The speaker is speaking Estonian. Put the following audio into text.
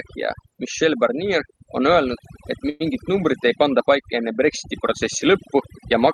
Michel Barnier on öelnud, et mingit numbrit ei panda paika enne Brexiti-protsessi lõppu ja